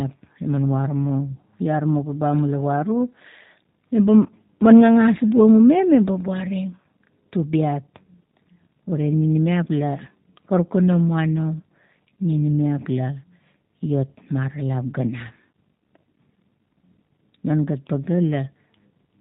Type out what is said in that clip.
lama varamo, laramo babam ula waru meba gagas bung ume eba buaring, tubiat. Ure ninimiap la karukan omuanao, ninimiap la iot maralap ganam. Non ga pagea la